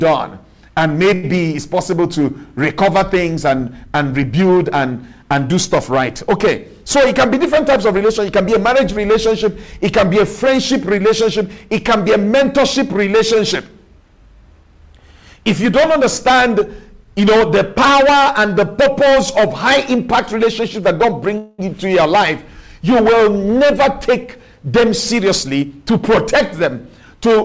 done. And maybe it's possible to recover things and, and rebuild and, and do stuff right. Okay, so it can be different types of relationship. It can be a marriage relationship, it can be a friendship relationship, it can be a mentorship relationship. If you don't understand, you know, the power and the purpose of high impact relationships that God brings into your life, you will never take them seriously to protect them to,